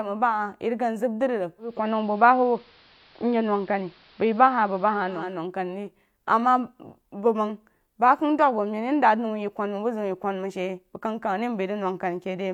məng bah hah yeh rig dəng zab dri yeh ri bəng bəi kum nəu bəng ba wubba nyeh nou kani bəi ba hah bəng ba hah nəng kani ye ama bu bu ba kəng dən aba men yeh dah a nəu yeh kuni məng bu zeun yeh kuni məng she bəng ken kah re mbəi rig nəng kani keh rig